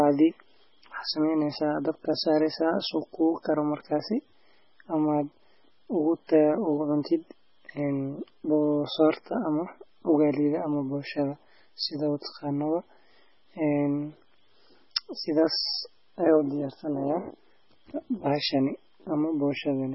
fiitamiinnada, sidhas ayan u diyarsanaya bahashani ama boshadani.